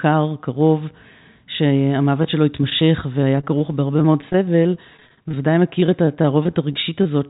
יקר, קרוב, שהמוות שלו התמשך והיה כרוך בהרבה מאוד סבל, בוודאי מכיר את התערובת הרגשית הזאת